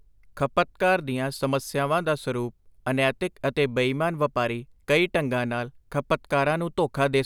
ਖਪਤਕਾਰ ਦੀਆਂ ਸਮੱਸਿਆਵਾਂ ਦਾ ਸਰੂਪ ਅਨੈਤਿਕ ਅਤੇ ਬੇਈਮਾਨ ਵਪਾਰੀ ਕਈ ਢੰਗਾਂ ਨਾਲ ਖਪਤਕਾਰਾਂ ਨੂੰ ਧੋਖਾ ਦੇ